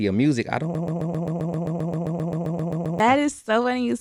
your music, I don't that is so funny you